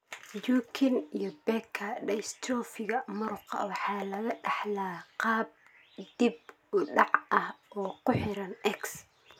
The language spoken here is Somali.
Duchenne iyo Becker dystrophiga muruqa waxaa lagu dhaxlaa qaab dib u dhac ah oo ku xiran X.